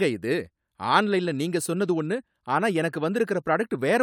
இது! ஆன்லைன்ல நீங்க சொன்னது ஒன்னு ஆனா எனக்கு வந்திருக்குற ப்ராடக்ட் வேற